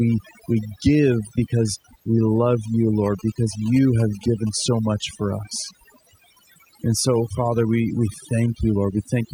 we, we give because we love you, Lord, because you have given so much for us. And so, Father, we, we thank you, Lord. We thank